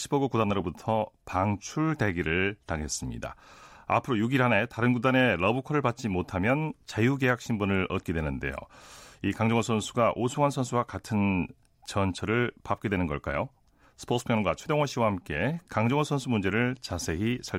피츠버그 구단으로부터 방출 대기를 당했습니다. 앞으로 6일 안에 다른 구단의 러브콜을 받지 못하면 자유계약 신분을 얻게 되는데요. 이 강정호 선수가 오승환 선수와 같은 전철을 밟게 되는 걸까요? 스포츠 평론가 최동호 씨와 함께 강정호 선수 문제를 자세히